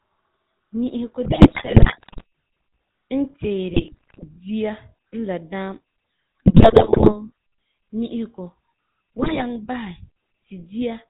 mi'isegɔ de la sɛla n teeri dia n la daam dɔla woo mi'isegɔ was nyaŋɛ basɛ ti dia